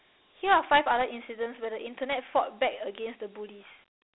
here are five other incidents where the Internet fought back against the bullies